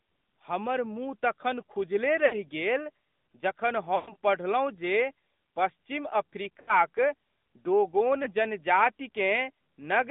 हमर मुँह तखन खुजले रहि गेल जखन हम पढ़लहुँ जे पश्चिम अफ्रीकाक डोगोन जनजातिकेँ नग्न